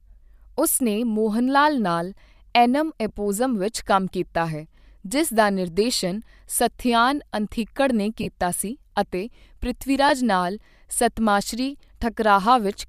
ਉਸ ਨੇ ਮੋਹਨਲਾਲ ਨਾਲ 'ਐਨਮ ਐਪੋਜ਼ੁਮ' 'ਵਿੱਚ ਕੰਮ ਕੀਤਾ ਹੈ, ਜਿਸ ਦਾ ਨਿਰਦੇਸ਼ਨ ਸੱਥਯਾਨ ਅੰਥਿਕੜ ਨੇ ਕੀਤਾ ਸੀ ਅਤੇ ਪ੍ਰਿਥਵੀਰਾਜ ਨਾਲ 'ਸੱਤਮਾਸ੍ਰੀ ਠੱਕਰਾਹਾ' ਵਿੱਚ